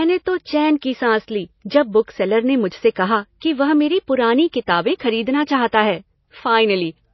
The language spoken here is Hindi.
मैंने तो चैन की साँस ली जब बुकसेलर ने मुझसे कहा कि वह मेरी पुरानी किताबें खरीदना चाहता है। फ़ाइनली